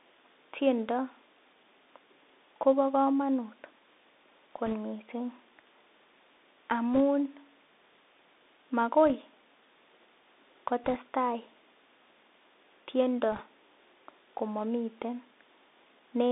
tiendo kobo komonut kot missing amun makoi kotesetai tiendo komomiten